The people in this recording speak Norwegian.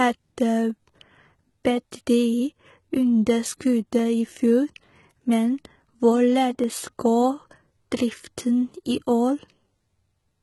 hadde betydelig underskudd i fjor, men hvorledes går driften i år?